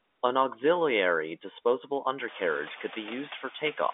An auxiliary disposable undercarriage could be used for takeoffs,